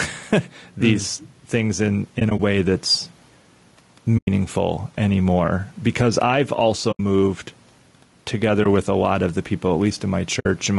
hmm. these mm. things in, in a way that's meaningful anymore? Because I've also moved together with a lot of the people, at least in my church and